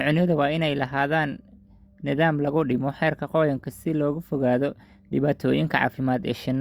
Cuncunyadu waa inay lahaadaan nidaam lagu dhimo heerka qoyaanka si looga fogaado dhibaatooyinka caafimaad ee shinnida.